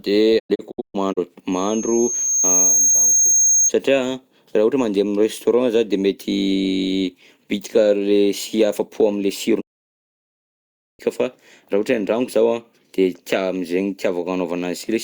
de aleoko mahandro an mahandro an-tragnoko, satria raha ohatra mandeha amin'ny restaurant zaho de mety bitika le sy afa-po amle sironle fa raha ohatra hoe an-dragnoko zaho an, de itia-amzegny ny itiavako anaovana azy si le